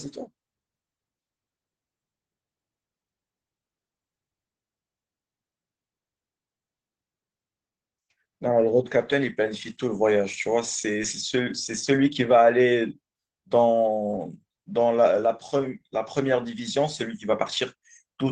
toi. Non, le road captain, il planifie tout le voyage, tu vois, c'est c'est ce- c'est celui qui va aller dans, dans la, la, pre- la première division, celui qui va partir tout